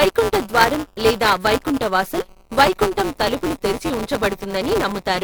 వైకుంఠ ద్వారం లేదా వైకుంఠ వాసల్, వైకుంఠం తలుపులు తెరిచి ఉంచబడుతుందని నమ్ముతారు.